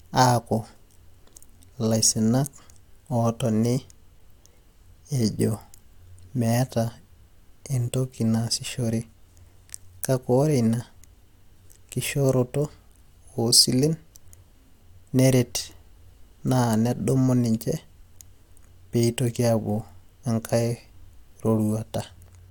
aaku ilaisinak otoni ejo meeta entoki naasishore. Kake ore ina kishooroto osilen, neret naa nedumu ninche, pitoki apuo enkae roruata.